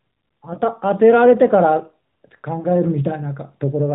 当た、当てられてから考えるみたいなかところがあ